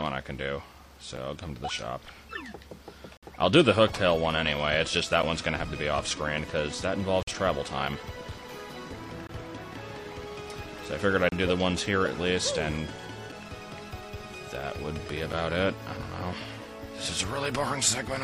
one I can do. So, I'll come to the shop. I'll do the hooktail one anyway, it's just that one's going to have to be off-screen, because that involves travel time. So I figured I'd do the ones here at least, and that would be about it. I don't know. This is a really boring segment,